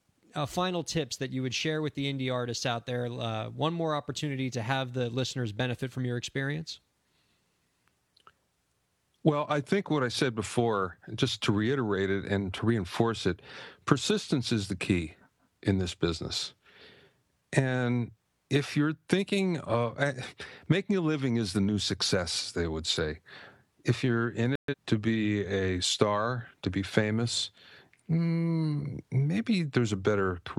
uh, final tips that you would share with the indie artists out there? Uh, one more opportunity to have the listeners benefit from your experience. Well, I think what I said before, just to reiterate it and to reinforce it, persistence is the key in this business. And if you're thinking, uh, making a living is the new success, they would say. If you're in to be a star, to be famous, mm, maybe there's a better career